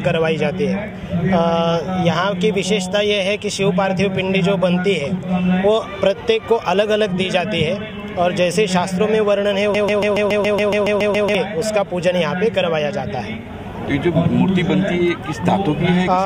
करवाई जाती है यहाँ की विशेषता यह है कि शिव पार्थिव पिंडी जो बनती है वो प्रत्येक को अलग अलग दी जाती है और जैसे शास्त्रों में वर्णन है के उसका पूजन यहाँ पे करवाया जाता है तो ये जो मूर्ति बनती है किस धातु की है आ,